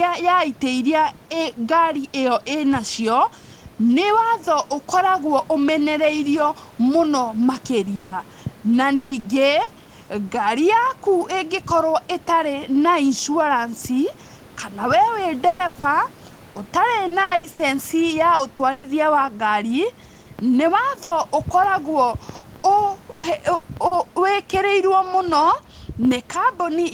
ya itĩ iria ngari ĩyo ĩna cio, nĩ watho ũkoragwo ũmenereirio mũno makĩria, na ningĩ ngari yaku ĩngĩkorwo ĩtarĩ na insurance, kana we wĩ ndereba ũtarĩ na license ya ũtwarithia wa ngari, nĩ watho ũkoragwo wĩkĩrĩirwo mũno nĩ kambuni